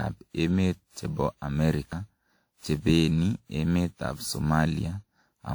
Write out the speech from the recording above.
ap emet chepo amerika chepenii emet ap Somalia